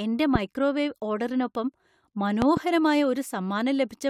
എന്‍റെ മൈക്രോവേവ് ഓർഡറിനൊപ്പം മനോഹരമായ ഒരു സമ്മാനം ലഭിച്ചപ്പോ